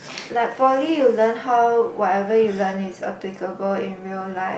like poly you learn how whatever you learn is applicable in real life